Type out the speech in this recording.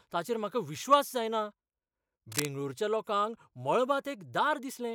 ताचेर म्हाका विश्वास जायना! बेंगळूरच्या लोकांक मळबांत एक दार दिसलें!